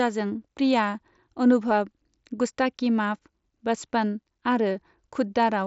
प्रिया, अनुभव, गुस्ताकी माफ, बचपन आरो खुद दारआव